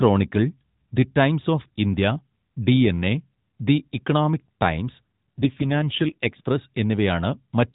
Chronicle, The Times of India, DNA, The Economic Times, The Financial Express എന്നിവയാണ് മറ്റ്